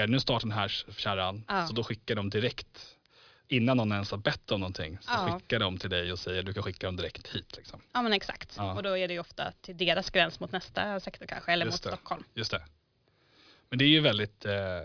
nu startar den här kärran, ja. så då skickar de direkt innan någon ens har bett om någonting så ja. skickar de till dig och säger du kan skicka dem direkt hit. Liksom. Ja men exakt ja. och då är det ju ofta till deras gräns mot nästa sektor kanske eller Just mot det. Stockholm. Just det. Men det är ju väldigt eh,